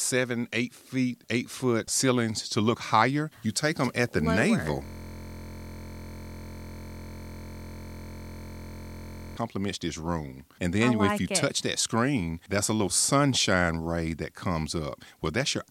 seven, eight feet, eight foot ceilings to look higher, you take them at the Lower. navel. complements this room. And then if you it. touch that screen, that's a little sunshine ray that comes up. Well, that's your